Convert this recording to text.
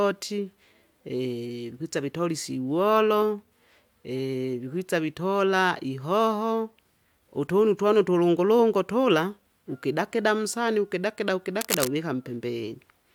haloti, hutsa vitoli siwolo, vihwitsa vitola ihoho, utunu tunu tulungulungo tula, ugidagida msani wugidagida- ugidagida wuviha mpembeni,